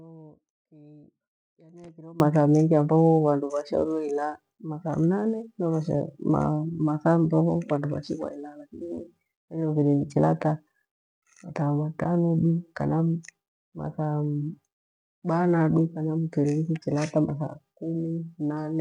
hangireho masaa mengi vandu vashighwa ilaa mathaa mnane niyo mathaa. Vandu vashighwa ilaa lakini inyi haghire mfiri nichilaa mathaa matano du kana bana che kana mfiri nichilaa mathaakumi mnane